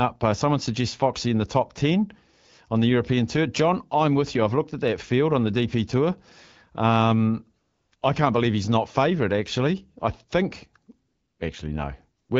up. Uh, someone suggests Foxy in the top 10 on the European Tour. John, I'm with you. I've looked at that field on the DP Tour. Um, I can't believe he's not favourite, actually. I think, actually, no.